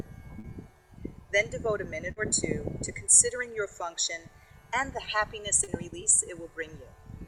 Then devote a minute or two to considering your function and the happiness and release it will bring you.